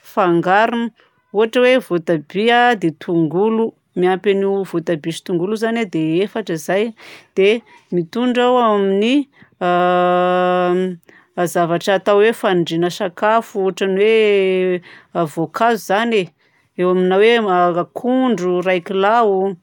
fangarony, ohatra hoe voatabia dia tongolo. Miampy an'io voatabia sy tongolo io zany a dia efatra zay. Dia mitondra aho ny zavatra atao hoe fanindriagna sakafo ôtran'ny hoe voankazo zany e. Eo amina hoe akondro iray kilao,